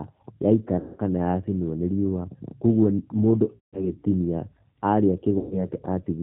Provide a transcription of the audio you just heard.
yaikara kana yacinwo nĩ riũa kana gũtinia